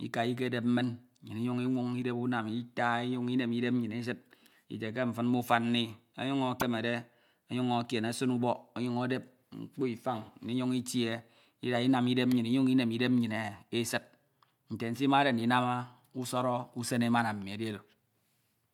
ika ikedep mmin nnyuñ inwoñ. Inyuñ idep unam ita inem idem nnyin esid ite ke mfin. Mme ufan enyuñ ekemede onyuñ ekiene esin ubok edep mkpo ifan, nnyin inyuñ itie ida inam idem nnyin inyuñ inem idem nnyin esid. Nte nsimade ndinam usọrọ usen emana mmi edi oro.